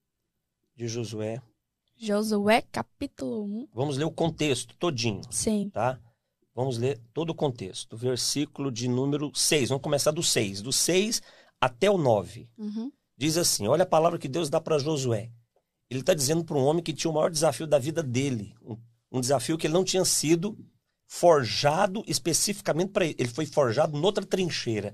de Josué. Josué, capítulo 1. Vamos ler o contexto todinho. Sim. Tá? Vamos ler todo o contexto. Versículo de número 6. Vamos começar do 6. Do 6 até o 9. Uhum. Diz assim: Olha a palavra que Deus dá para Josué. Ele está dizendo para um homem que tinha o maior desafio da vida dele. Um, um desafio que ele não tinha sido forjado especificamente para ele. Ele foi forjado noutra trincheira.